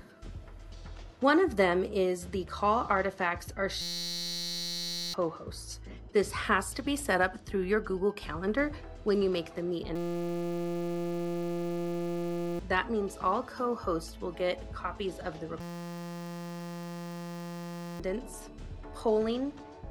One of them is the call artifacts are shared co hosts. This has to be set up through your Google Calendar when you make the meet that means all co hosts will get copies of the attendance, polling,